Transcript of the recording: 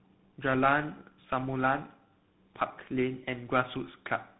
Jalan Samulun Park Lane and Grassroots Club